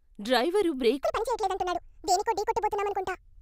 Driver బ్రేకులు పని చెయ్యట్లేదంటున్నాడు. దేనికో ఢీకొట్ట బోతున్నాం అనుకుంటా.